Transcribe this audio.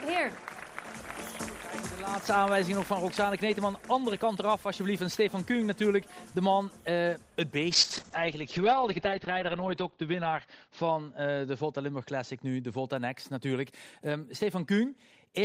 here. De laatste aanwijzing nog van Roxane Kneteman. Andere kant eraf, alsjeblieft. En Stefan Kuhn natuurlijk, de man, eh, het beest eigenlijk. Geweldige tijdrijder en ooit ook de winnaar van eh, de Volta Limburg Classic nu, de Volta Next natuurlijk. Ehm, Stefan Kuhn